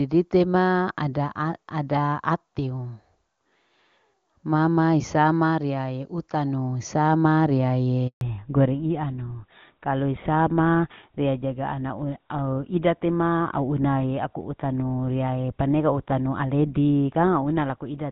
udedite ma ada at ada atiu, mamae sama riyae utanu, sama riyae goreng ianu, kalau isama riya jaga anau au idate ma au unae aku utanu riyae panega utanu aledi, kang au una laku ida